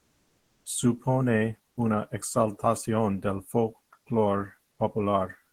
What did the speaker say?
Supone una exaltación del folclore popular.